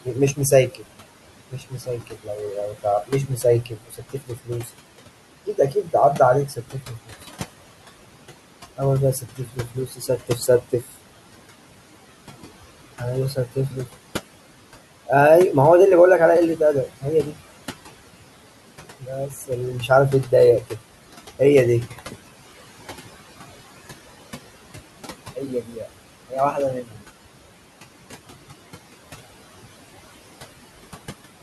م- مش مسايكب مش مسايكب لو لو تعرف مش مسايكب وستف لي فلوسي اكيد اكيد عدى عليك ستف لي فلوسي اول فيها ستف لي فلوسي ستف ستف ايوه ستف لي ف... اي ما هو ده اللي بقول لك عليها قلة ادب هي دي بس اللي مش عارف ايه اتضايق كده هي دي هي دي بقى هي واحدة منهم